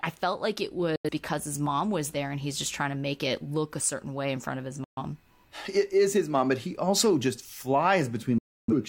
I felt like it was because his mom was there and he's just trying to make it look a certain way in front of his mom it is his mom, but he also just flies between